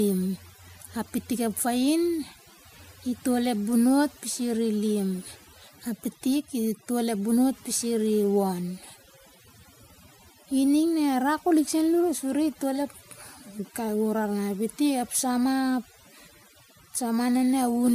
ap itik ep fain itol ep bono pisir ilim ap itik itol ep bonot pisir iwon ining na arak kolik sen suri itol ep kai gurar na ap itik ep sama ap na avun